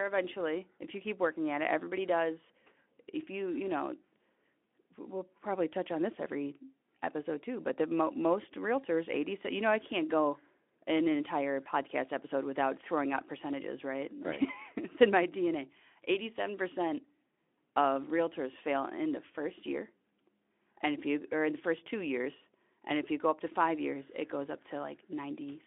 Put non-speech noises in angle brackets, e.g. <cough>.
eventually if you keep working at it. Everybody does. If you, you know, we'll probably touch on this every episode too. But the mo- most realtors, eighty, you know, I can't go in an entire podcast episode without throwing out percentages, right? Right. <laughs> it's in my DNA. 87% of realtors fail in the first year. And if you or in the first 2 years, and if you go up to 5 years, it goes up to like